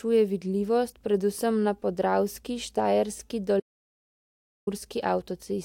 vidljivost predvsem na podravski, štajerski, pomurski avtocesti.